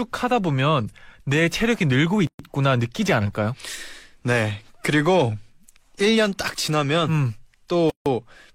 하다 보면 내 체력이 늘고 있구나 느끼지 않을까요? 네. 그리고 1년 딱 지나면 음. 또